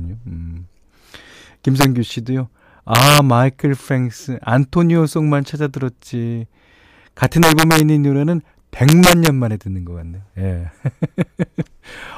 음. 김성규 씨도요. 아 마이클 프랭스 안토니오 송만 찾아 들었지. 같은 앨범에 있는 노래는 100만 년 만에 듣는 것 같네요. 예.